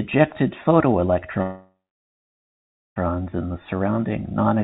ejected photoelectron electrons in the surrounding